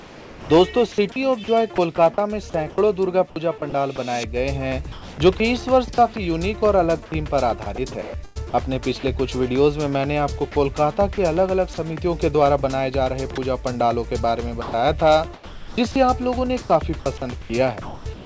दोस्तों city of Joy Kolkata में सैकड़ों दुर्गा पूजा पंडाल बनाए गए हैं जो कि इस वर्ष काफी यूनिक और अलग थीम पर आधारित है अपने पिछले कुछ वीडियोस में मैंने आपको कोलकाता के अलग अलग समितियों के द्वारा बनाए जा रहे पूजा पंडालों के बारे में बताया था जिसे आप लोगों ने काफी पसंद किया है